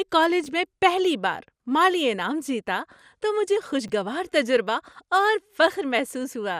College میں پہلی بار مالی انعام جیتا تو مجھے خوشگوار تجربہ اور فخر محسوس ہوا۔